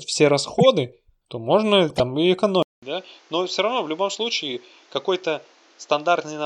все расходы, то можно там и экономить, да? Но все равно, в любом случае, какой-то стандартный